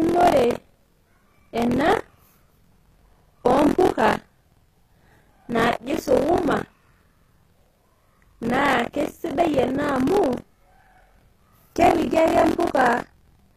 eunore ena, oompuka naji sukuma, naa kisidai ena amu kepiki ake mpuka